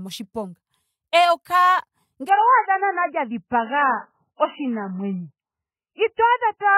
moshiponga. Eyoka ngele owaadha naana lya dhipaga oshinamwenyo. ito adha